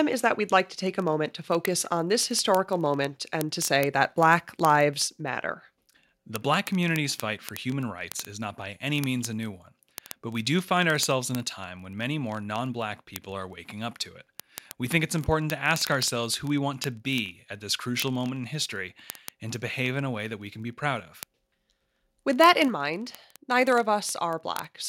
is that we'd like to take a moment to focus on this historical moment and to say that Black Lives Matter. The Black community's fight for human rights is not by any means a new one, but we do find ourselves in a time when many more non Black people are waking up to it. We think it's important to ask ourselves who we want to be at this crucial moment in history and to behave in a way that we can be proud of. With that in mind, neither of us are black,